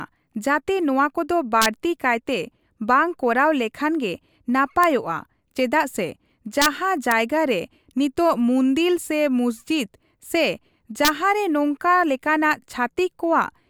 ᱡᱟᱛᱮ ᱱᱚᱣᱟ ᱠᱚᱫᱚ ᱵᱟᱹᱲᱛᱤ ᱠᱟᱭᱛᱮ ᱵᱟᱝ ᱠᱚᱨᱟᱣ ᱞᱮᱠᱷᱟᱱ ᱜᱮ ᱱᱟᱯᱟᱭᱚᱜᱼᱟ ᱪᱮᱫᱟᱜ ᱥᱮ ᱡᱟᱦᱟᱸ ᱡᱟᱭᱜᱟ ᱨᱮ ᱱᱤᱛᱚᱜ ᱢᱩᱱᱫᱤᱞ ᱥᱮ ᱢᱚᱥᱡᱤᱫ ᱥᱮ ᱡᱟᱦᱟᱸ ᱨᱮ ᱱᱚᱝᱠᱟ ᱞᱮᱠᱟᱱᱟᱜ ᱪᱷᱟᱛᱤᱠ ᱠᱚᱣᱟᱜ